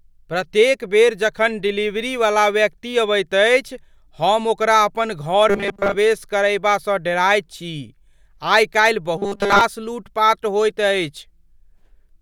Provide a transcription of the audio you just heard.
प्रत्येक बेर जखन डिलीवरी वाला व्यक्ति अबैत अछि, हम ओकरा अपन घरमे प्रवेश करयबासँ डेराइत छी। आइकाल बहुत रास लूट पाट होइत छै।